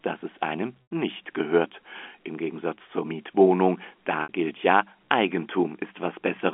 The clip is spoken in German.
dass es einem nicht gehört. Im Gegensatz zur Mietwohnung, da gilt ja, Eigentum ist was